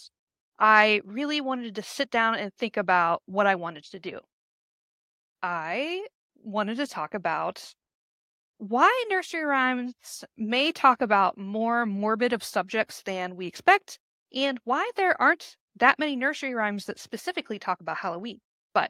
I really wanted to sit down and think about what I wanted to do. I wanted to talk about why nursery rhymes may talk about more morbid of subjects than we expect, and why there aren't that many nursery rhymes that specifically talk about Halloween. But